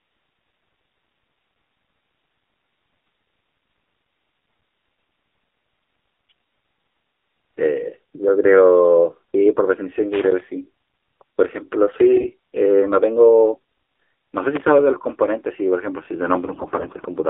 Eh, yo creo, sí, por definición yo creo que sí. Por ejemplo, sí, eh, no tengo, no sé si sabes de los componentes, sí, por ejemplo, si te nombro un componente del